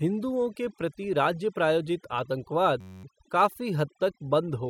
हिंदुओं के प्रति राज्य प्रायोजित आतंकवाद काफी हद तक बंद हो